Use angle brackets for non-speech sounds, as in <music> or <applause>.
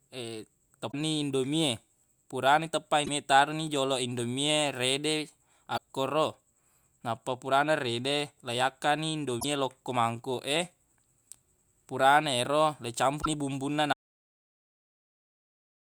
<hesitation> teppanni indomi e purana iteppang indomi e taroni joloq indomi e rede akkoro nappa purana rede leiyakka ni indomi e lo ko mangkoq e purana yero leicampuruq ni bumbunna nappa